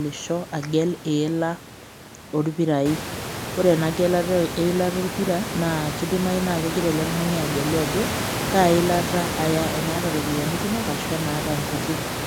agelisho agel iila orpirai ore ena gelata eilata orpira naa kidimai naa kegira ele tung'ani agelu ajo kaa ilata aya enaata iropiyiani kumok ashu enaata inkuti